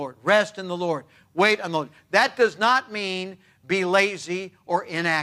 Lord, rest in the Lord, wait on the Lord. That does not mean be lazy or